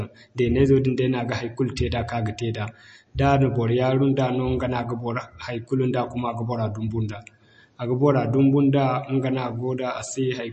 deene izo din day no a ga haikulu te da kaŋ a ga te da. Da a na bor yaaru nda no ɲga no a ga bor haikulu nda kuma a ga bora dumbu nda, a ga bora dumbu nda. A ga bora dumbu nda, ɲga no a go da a se